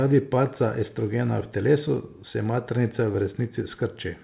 Zaradi padca estrogena v telesu, se maternica v resnici skrči.